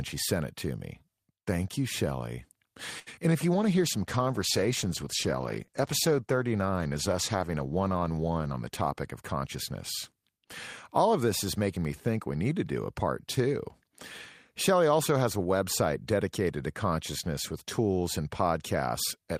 she sent it to me. Thank you, Shelley. And if you want to hear some conversations with Shelley, episode 39 is us having a one on one on the topic of consciousness. All of this is making me think we need to do a part two. Shelley also has a website dedicated to consciousness with tools and podcasts at